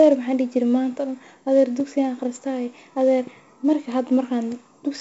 adher maxan dihi jire dugsi ayan aqristaye adher markan hada dugsi